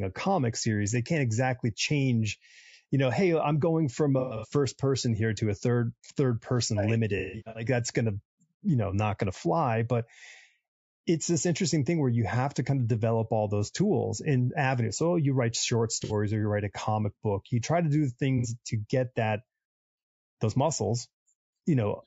a comic series, they can't exactly change you know, hey, I'm going from a first person here to a third third person right. limited. You know, like that's gonna, you know, not gonna fly. But it's this interesting thing where you have to kind of develop all those tools in avenues. So you write short stories or you write a comic book. You try to do things to get that those muscles, you know,